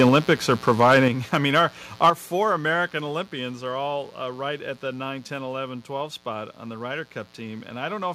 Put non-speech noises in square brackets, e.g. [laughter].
Olympics are providing, [laughs] I mean, our, our four American Olympians are all uh, right at the 9, 10, 11, 12 spot on the Ryder Cup team. And I don't know if